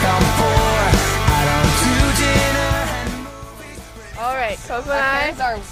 All right, Cocoa and I. Are,